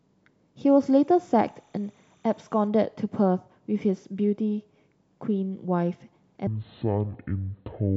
he was later sacked and absconded to Perth with his beauty queen wife and son in tow